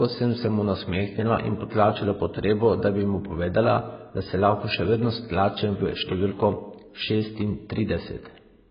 sem se mu nasmehnila in potlačila potrebo, da bi mu povedala, da se lahko še vedno stlačim v številko šestintrideset.